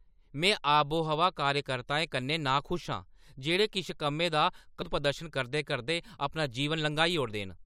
में आबोहवा कार्यकर्ताएं कन्नै नाखुश आं जेह्ड़े किश कम्मै दा बरोध प्रदर्शन करदे-करदे अपना जीवन लंघाई ओड़दे न।